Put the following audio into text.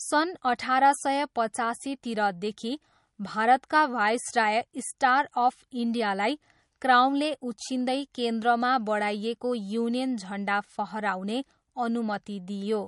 सन् अठार सय पचासीतिरदेखि भारतका वायसराय 'स्टार अफ इन्डिया'लाई क्राउनले उछिन्दै केन्द्रमा बढाइएको युनियन झन्डा फहराउने अनुमति दिइयो।